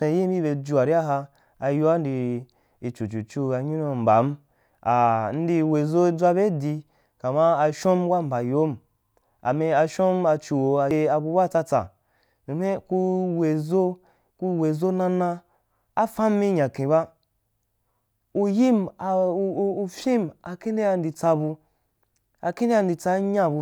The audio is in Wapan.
tswen yin i be jua ri aha ayoa mde chu chu chu a nyunu mbam a a mdii we ʒo dʒuwa bei di kama ashom wa ba yom a mial ashom ba bu baa tsatsa, dumin ku weʒo ku weʒo nana a fanmi i nyaken ba u yin u u u fyin a kindea indi tsa bua kibdea mdi tsa m nya bu